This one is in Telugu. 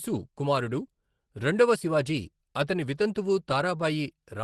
శిశు కుమారుడు రెండవ శివాజీ అతని వితంతువు తారాబాయి